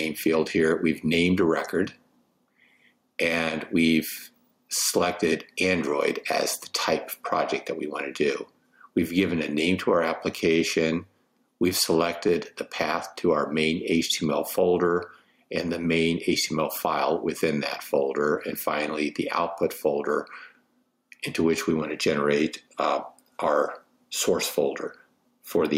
name field here, we've named a record and we've selected Android as the type of project that we want to do. We've given a name to our application. We've selected the path to our main HTML folder and the main HTML file within that folder, and finally the output folder into which we want to generate uh, our source folder for